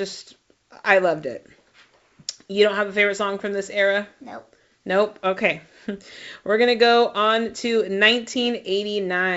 just, I loved it. You don't have a favorite song from this era? Nope. Nope. Okay. We're going to go on to 1989.